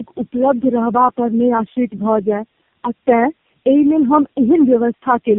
उपलब्ध रहबापर ने आश्रित भऽ जाय आ तेँ एहि लेल हम एहन व्यवस्था